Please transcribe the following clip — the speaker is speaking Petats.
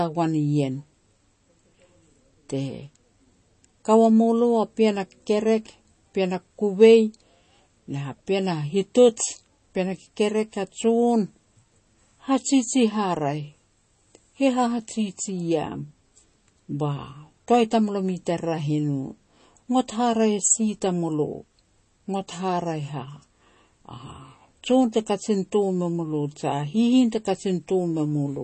tagoan ien, te ka ua mulo a pean a kekerek, pean kukuvei, na pean a hitoj, pean a kekerek a jon, hajiji haraeh. Hia hahajiji iam ba toai tamulomi te raeh e no, ngot haraeh e si tamulo, ngot haraeh a-a jon te kajin tom e mulo jia hihin te kajin tom e mulo.